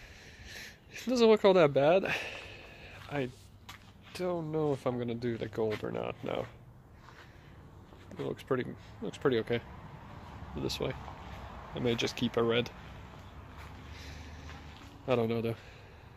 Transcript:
It doesn't look all that bad. I don't know if I'm gonna do the gold or not now. It looks pretty looks pretty okay. This way. I may just keep a red. I don't know the